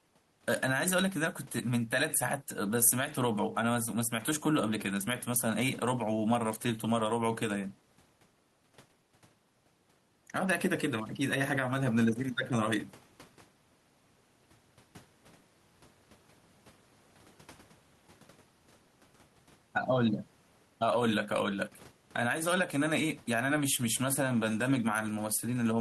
آه، انا عايز اقول لك ان انا كنت من ثلاث ساعات بس سمعت ربعه انا ما ما سمعتوش كله قبل كده سمعت مثلا ايه ربعه مره في تلته مره ربعه كده يعني اه ده كده كده ما اكيد اي حاجه عملها ابن الذين ده كان رهيب اقول لك اقول لك اقول لك انا عايز اقول لك ان انا ايه يعني انا مش مش مثلا بندمج مع الممثلين اللي